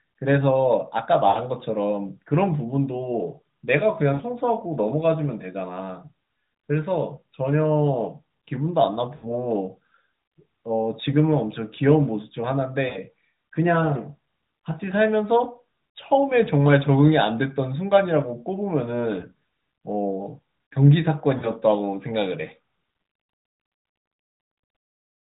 그래서 아까 말한 것처럼 그런 부분도 내가 그냥 청소하고 넘어가주면 되잖아. 그래서 전혀 기분도 안 나쁘고 어, 지금은 엄청 귀여운 모습 중 하나인데, 그냥 같이 살면서 처음에 정말 적응이 안 됐던 순간이라고 꼽으면은, 어, 변기 사건이었다고 생각을 해.